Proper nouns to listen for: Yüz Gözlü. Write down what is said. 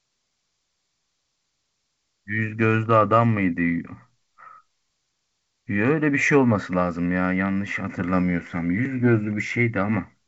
Yüz gözlü adam mıydı? Y- Öyle bir şey olması lazım ya. Yanlış hatırlamıyorsam. Yüz gözlü bir şeydi ama